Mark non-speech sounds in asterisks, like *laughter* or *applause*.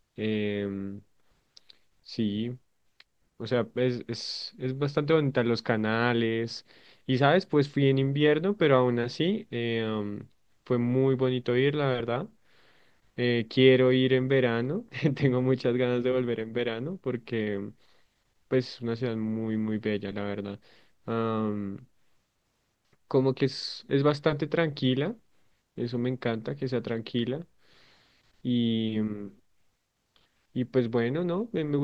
em, sí, o sea, es, es, es bastante bonita los canales. Y sabes, pues fui en invierno, pero aún así em, fue muy bonito ir, la verdad. Eh, quiero ir en verano, *laughs* tengo muchas ganas de volver en verano porque pues es una ciudad muy, muy bella, la verdad. Am, como que es, es bastante tranquila, eso me encanta, que sea tranquila. Y, y pues bueno, ¿no? Me, me